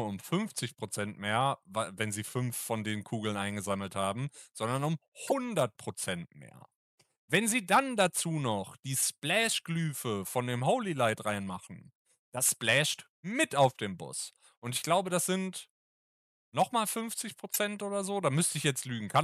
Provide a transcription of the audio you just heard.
um 50% mehr, wenn sie fünf von den Kugeln eingesammelt haben, sondern um 100% mehr. Wenn sie dann dazu noch die Splash-Glyphe von dem Holy Light reinmachen, das splasht mit auf den Boss. Und ich glaube, das sind nochmal 50 Prozent oder so. Da müsste ich jetzt lügen, kann